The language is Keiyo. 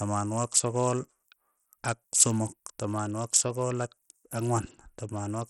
tamanwogik sogol ak somok, tamanwogik sogol ak ang'wan, tamanwogik